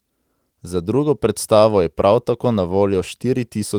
Za drugo predstavo je prav tako na voljo štiri tisoč